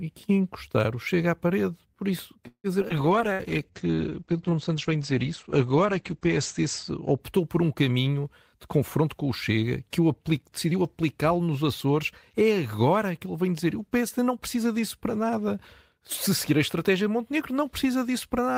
e que ia encostar o Chega à parede. Por isso, quer dizer, agora é que Pedro Santos vem dizer isso, agora é que o PSD optou por um caminho de confronto com o Chega, que o aplique, decidiu aplicá-lo nos Açores, é agora que ele vem dizer. O PSD não precisa disso para nada. Se seguir a estratégia de Montenegro, não precisa disso para